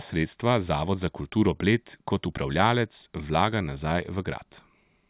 sredstva Zavod za kulturo Bled kot upravljavec vlaga nazaj v grad.